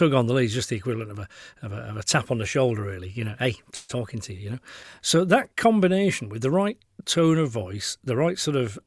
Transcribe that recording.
tug on the lead is just the equivalent of a, of a, of a tap on the shoulder, really. You know, hey, talking to you, you know. So that combination with the right tone of voice, the right sort of